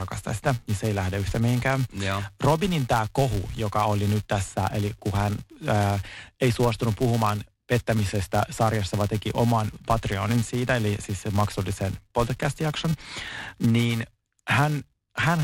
rakastaa sitä, niin se ei lähde yhtä mihinkään. Joo. Robinin tämä kohu, joka oli nyt tässä, eli kun hän ää, ei suostunut puhumaan pettämisestä sarjassa, vaan teki oman Patreonin siitä, eli siis se maksullisen podcast-jakson, niin hän hän